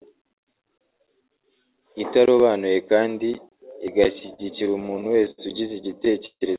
itarobanuye kandi igashyigikira umuntu wese ugize igitekerezo